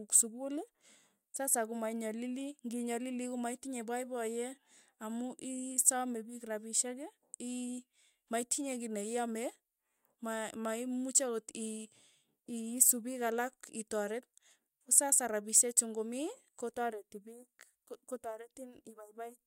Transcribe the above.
kuk sukul, sasa komainyalili, ng'inyalili komaitinye paipayee, amu isome piik rapishek ii maitinye kiy neiaame, ma maimuchi akot i- i- iisu piik alak itoret, ko sasa rapiche chu ng'omii kotareti piik ko- kotaretin ipaipaitu